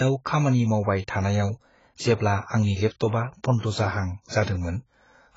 खामानि मावबाय थानायाव जेब्ला आंनि लेपटपआ बन्द जाहां जादोंमोन